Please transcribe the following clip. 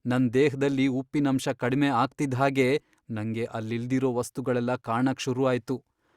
ನನ್ ದೇಹ್ದಲ್ಲಿ ಉಪ್ಪಿನಂಶ ಕಡ್ಮೆ ಆಗ್ತಿದ್ಹಾಗೇ ನಂಗೆ ಅಲ್ಲಿಲ್ದಿರೋ ವಸ್ತುಗಳೆಲ್ಲ ಕಾಣಕ್ ಶುರು ಆಯ್ತು,